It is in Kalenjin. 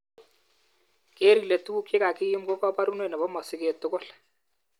Keer ile tuguk che kakiyum ko koborunet nebo mosiget tugul.